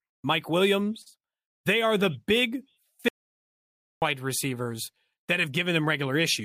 Mike Williams. They are the big, wide receivers that have given them regular issues.